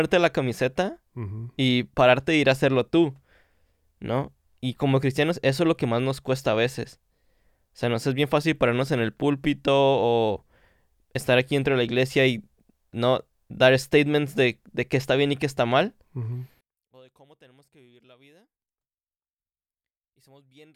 ponerte la camiseta y pararte e ir a hacerlo tú, ¿no? Y como cristianos, eso es lo que más nos cuesta a veces. O sea, nos es bien fácil pararnos en el púlpito o estar aquí dentro de la iglesia y no dar statements de, de qué está bien y qué está mal, o de cómo tenemos que vivir la vida. Y somos bien